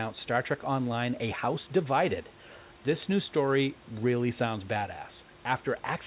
announced Star Trek Online: A House Divided. This new story really sounds badass. After